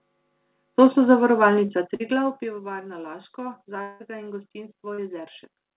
To so Zavarovalnica Triglav, Pivovarna Laško, Zadrga in gostinstvo Jezeršek.